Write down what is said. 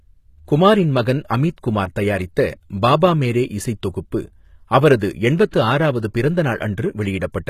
குமாரின் மகன் அமித் குமார் தயாரித்த பாபா மேரே இசைத் தொகுப்பு அவரது எண்பத்து ஆறாவது பிறந்தநாள் அன்று வெளியிடப்பட்டது.